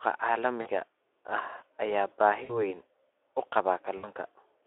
caalamiga ah ayaa baahi u qaba kalluunka.